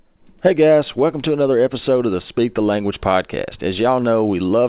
Hey guys, welcome to another episode of the Speak the Language podcast. As y'all know, we love